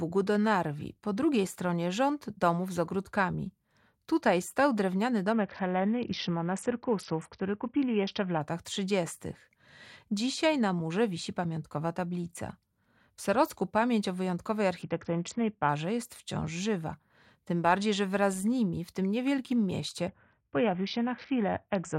Bugu do Narwi, po drugiej stronie rząd domów z ogródkami. Tutaj stał drewniany domek Heleny i Szymona Syrkusów, który kupili jeszcze w latach 30. Dzisiaj na murze wisi pamiątkowa tablica. W Serocku pamięć o wyjątkowej architektonicznej parze jest wciąż żywa. Tym bardziej, że wraz z nimi w tym niewielkim mieście pojawił się na chwilę